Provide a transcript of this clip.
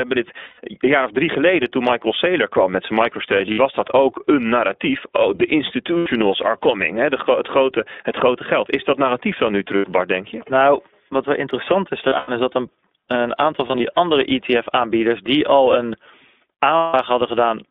hebben dit een jaar of drie geleden toen Michael Saylor kwam met zijn MicroStrategy, was dat ook een narratief. Oh, de institutionals are coming, hè? De, het, grote, het grote geld. Is dat narratief dan nu terug, Bart, denk je? Nou, wat wel interessant is eraan, is dat een een aantal van die andere ETF-aanbieders die al een aanvraag hadden gedaan